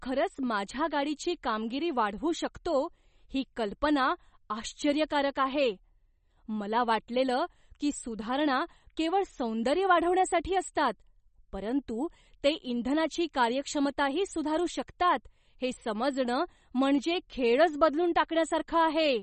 माझ्या गाडीची कामगिरी वाढवू शकतो ही कल्पना आश्चर्यकारक आहे. मला वाटलेलं की सुधारणा केवळ सौंदर्य वाढवण्यासाठी असतात, परंतु ते इंधनाची कार्यक्षमताही सुधारू शकतात हे समजणं म्हणजे खेळच बदलून टाकण्यासारखं आहे.